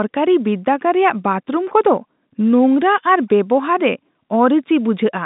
ᱥᱚᱨᱠᱟᱨᱟᱤ ᱵᱤᱨᱫᱟᱹᱜᱟᱲ ᱨᱮᱭᱟᱜ ᱵᱟᱛᱷᱨᱩᱢ ᱠᱚᱫᱚ ᱱᱚᱝᱨᱟ ᱟᱨ ᱵᱮᱣᱦᱟᱨ ᱨᱮ ᱚᱨᱩᱪᱤ ᱵᱩᱡᱷᱟᱹᱜᱼᱟ